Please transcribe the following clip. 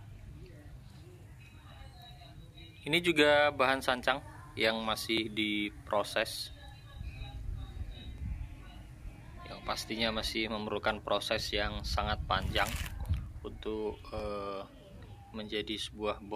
Ini juga bahan sancang yang masih diproses. Yang pastinya masih memerlukan proses yang sangat panjang untuk eh, menjadi sebuah